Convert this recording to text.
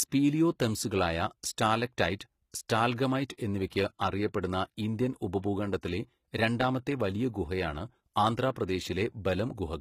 സ്പീലിയോതെംസുകളായ stalactite, stalagmite എന്നിവയ്ക്ക് അറിയപ്പെടുന്ന Indian ഉപഭൂഖണ്ഡത്തിലെ രണ്ടാമത്തെ വലിയ ഗുഹയാണ് ആന്ധ്രാപ്രദേശിലെ ബെലം ഗുഹകൾ.